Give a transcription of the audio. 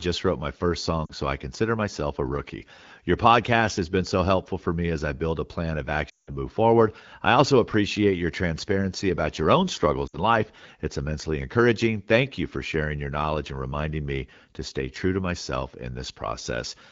just wrote my first song, so I consider myself a rookie. Your podcast has been so helpful for me as I build a plan of action move forward. I also appreciate your transparency about your own struggles life. It's immensely encouraging. Thank you for sharing your knowledge and reminding me to stay true to myself in this process.